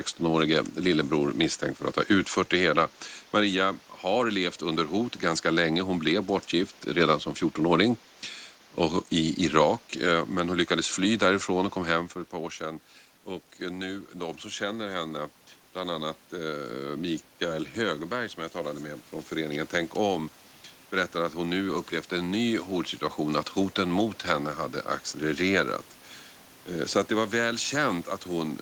16-årige lillebror misstänkt för att ha utfört det hela. Maria har levt under hot ganska länge. Hon blev bortgift redan som 14-åring i Irak, eh, men hon lyckades fly därifrån och kom hem för ett par år sedan. Och nu, de som känner henne, bland annat Mikael Högberg som jag talade med från föreningen Tänk om, berättar att hon nu upplevt en ny situation, att hoten mot henne hade accelererat. Eh, så att det var väl känt att hon